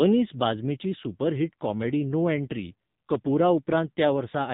अनीस बाझमीची super hit comedy No Entry, कपूरा उपरांत त्या वर्सा